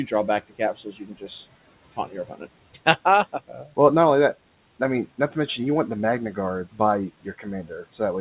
draw back to capsules, you can just taunt your opponent. well, not only that, I mean, not to mention you want the Magna Guard by your commander, so that way